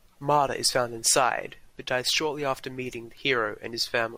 Mada is found inside, but dies shortly after meeting the Hero and his family.